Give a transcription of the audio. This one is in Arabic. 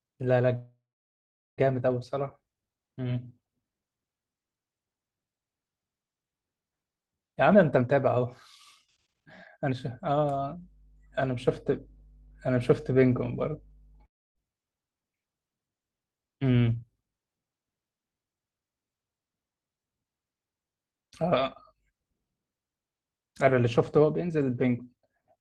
لا لا جامد أوي بصراحة مم. يا عم أنت متابع أهو أنا ش... آه أنا شفت أنا شفت بينجون برضه مم. آه أنا اللي شفته هو بينزل بينجون